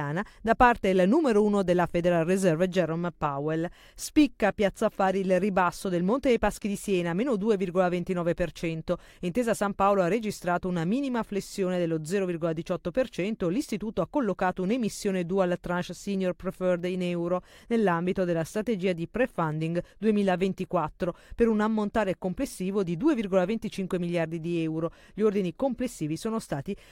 da parte del numero uno della Federal Reserve Jerome Powell. Spicca Piazza Affari il ribasso del Monte dei Paschi di Siena, meno 2,29%. Intesa San Paolo ha registrato una minima flessione dello 0,18%. L'istituto ha collocato un'emissione dual tranche senior preferred in euro nell'ambito della strategia di prefunding 2024 per un ammontare complessivo di di 2,25 miliardi di euro. Gli ordini complessivi sono stati